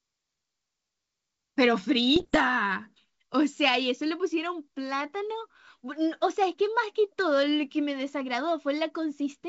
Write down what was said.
Pero frita. O sea, y eso le pusieron plátano. Bu- n- O sea, es que más que todo lo que me desagradó fue la consistencia